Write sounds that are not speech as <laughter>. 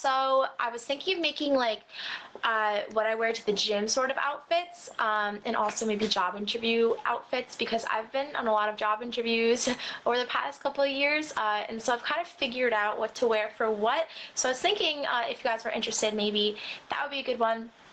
also, I was thinking of making like uh, what I wear to the gym sort of outfits um, and also maybe job interview outfits because I've been on a lot of job interviews <laughs> over the past couple of years uh, and so I've kind of figured out what to wear for what. So I was thinking uh, if you guys were interested maybe that would be a good one.